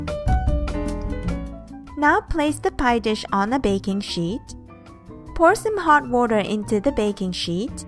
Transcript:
Now place the pie dish on a baking sheet. Pour some hot water into the baking sheet.